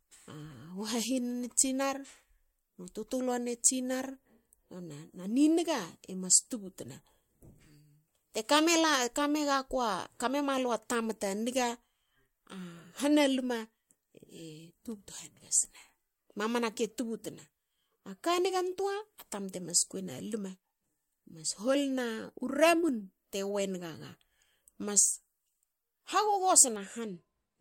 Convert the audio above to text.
hahinane tsinar. tutuluane tsinar. A ni niga emas tubutna. Teka te kame malu a tamta niga hana lima e tubtu tubtu hange sne. ma manaka e tubutna. Aka nigantoa a tamta e mas kuina lma emas holnu ramun te wen gaga. mas hagogosna han